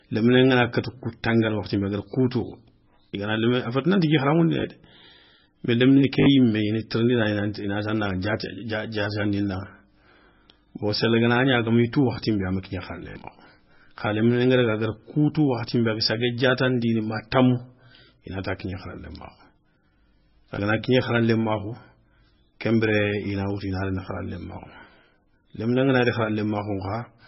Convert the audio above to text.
Lemine ngana kata kou tangana wakhati nbé a ga da kou tou i gana léminé bé. A fati nanti i gui kharaŋoundi néy dé, mé léminé ké yimé i na tirindini ya. ina tirindi i na tanda diaté, diatandi nda. Bo seli ganagni agami tou wakhati nbe ama kigné khara lémakhou. Kha lemine nga daga a gada kou tou wakhatinbé a ga sagué diatandini ma tamou. ina ti a kigne khara lemakhou. A gana kigne khara lemakhou ke mbire ina woutou ina deni khara lemakhou. Lemine ngana ri khara lemakhou nkha